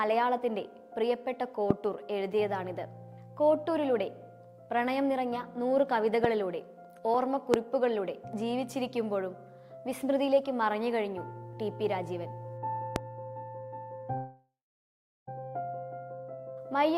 മലയാളത്തിന്റെ പ്രിയപ്പെട്ട കോട്ടൂർ എഴുതിയതാണിത് കോട്ടൂരിലൂടെ പ്രണയം നിറഞ്ഞ നൂറ് കവിതകളിലൂടെ ഓർമ്മക്കുറിപ്പുകളിലൂടെ ജീവിച്ചിരിക്കുമ്പോഴും വിസ്മൃതിയിലേക്ക് മറഞ്ഞു കഴിഞ്ഞു ടി പി രാജീവൻ